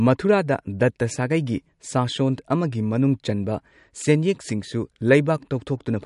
ꯃꯊꯨꯔꯥꯗ ꯗꯠꯇ ꯁꯥꯒꯩꯒꯤ ꯁꯥꯁꯣꯟ ꯑꯃꯒꯤ ꯃꯅꯨꯡ ꯆꯟꯕ ꯁꯦꯟꯌꯦꯛꯁꯤꯡꯁꯨ ꯂꯩꯕꯥꯛ ꯇꯧꯊꯣꯛꯇꯨꯅ